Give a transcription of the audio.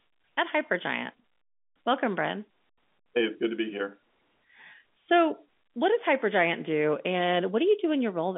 at Hypergiant. Welcome, Bryn. Hey, it's good to be here. So, what does Hypergiant do, and what do you do in your role